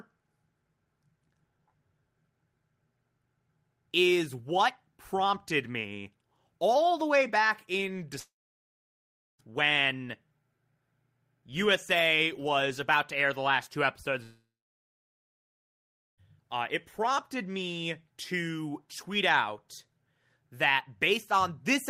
is what prompted me all the way back in when USA was about to air the last two episodes uh, it prompted me to tweet out that based on this